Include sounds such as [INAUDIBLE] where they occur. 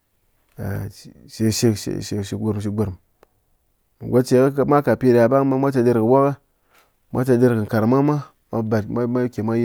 [HESITATION] shishi shɨ gurm shɨ gurm, goche kɨ mwa kat piɗa ɓang ɓe chedɨr kɨ wok, mwa chedɨr kɨ nkarng mwa mwá, mwa bad mwa mwa ke mwa ye